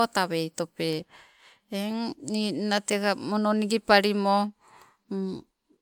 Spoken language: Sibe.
otaweitope, eng ninna teka, mono nigipalimo